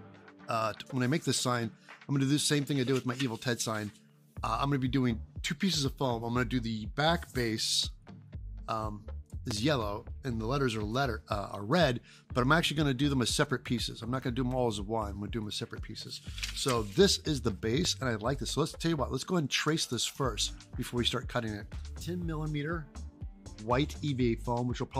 uh, when I make this sign, I'm gonna do the same thing I did with my Evil Ted sign. Uh, I'm gonna be doing two pieces of foam. I'm gonna do the back base um, is yellow and the letters are letter uh, are red, but I'm actually gonna do them as separate pieces. I'm not gonna do them all as one. I'm gonna do them as separate pieces. So this is the base, and I like this. So let's tell you what. Let's go ahead and trace this first before we start cutting it. 10 millimeter white EVA foam, which will